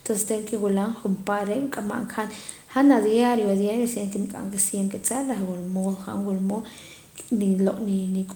tengo que wilam jun pa re' q'aman qa han han la diario diario niq'anqa cien keetzal reh wula mood han wula mood niloq'